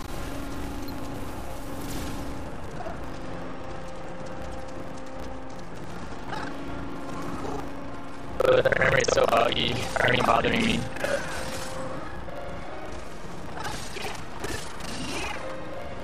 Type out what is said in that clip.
the frame rate's so buggy. I mean, bothering me.